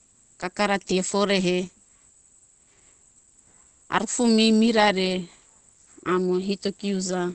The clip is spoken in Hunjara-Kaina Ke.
kakara tefo rehe arufumi mirare amo hito kiuza